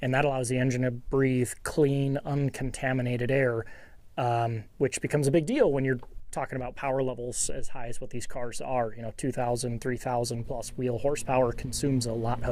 and that allows the engine to breathe clean, uncontaminated air, um, which becomes a big deal when you're talking about power levels as high as what these cars are. You know, 2,000, 3,000 plus wheel horsepower consumes a lot